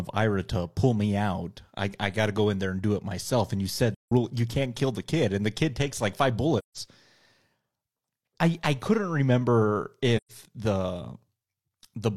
of Ira to pull me out. I, I got to go in there and do it myself. And you said rule, you can't kill the kid. And the kid takes like five bullets. I, I couldn't remember if the the